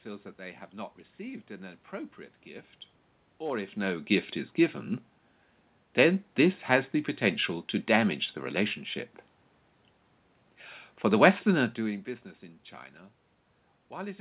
feels that they have not received an appropriate gift, or if no gift is given, then this has the potential to damage the relationship. For the Westerner doing business in China, while it